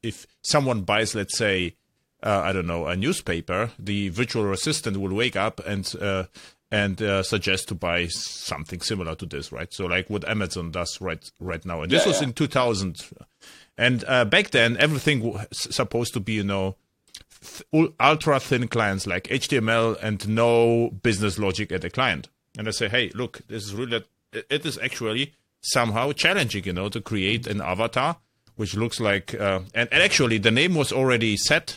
if someone buys, let's say, uh, I don't know, a newspaper, the virtual assistant will wake up and uh, and uh, suggest to buy something similar to this, right? So like what Amazon does right right now, and this yeah, was yeah. in 2000, and uh, back then everything was supposed to be you know th- ultra thin clients like HTML and no business logic at the client. And I say, hey, look, this is really it is actually somehow challenging, you know, to create an avatar which looks like uh, and, and actually the name was already set.